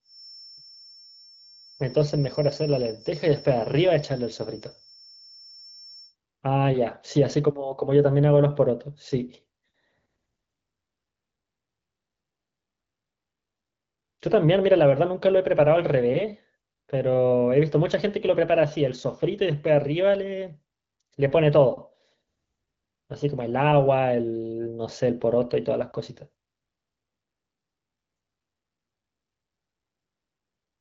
Entonces mejor hacer la lenteja y después arriba echarle el sofrito. Ah, ya, sí, así como, como yo también hago los porotos, sí. Yo también, mira, la verdad nunca lo he preparado al revés, pero he visto mucha gente que lo prepara así, el sofrito y después arriba le, le pone todo. Así como el agua, el, no sé, el poroto y todas las cositas.